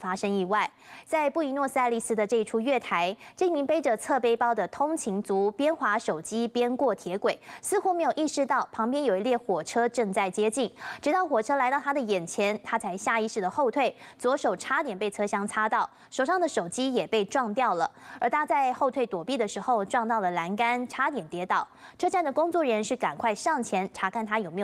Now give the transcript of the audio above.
发生意外。在布宜诺斯艾利斯的这一处月台，这名背着侧背包的通勤族边划手机边过铁轨，似乎没有意识到旁边有一列火车正在接近。直到火车来到他的眼前，他才下意识的后退，左手差点被车厢擦到，手上的手机也被撞掉了。而他在后退躲避的时候，撞到了栏杆，差点跌倒。车站的工工作人员是赶快上前查看他有没